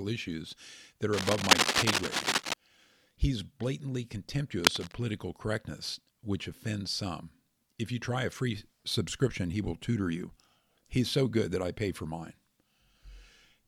issues that are above my pay grade. He's blatantly contemptuous of political correctness, which offends some. If you try a free subscription, he will tutor you. He's so good that I pay for mine.